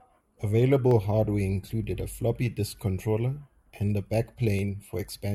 Available hardware included a floppy disk controller and a backplane for expansion.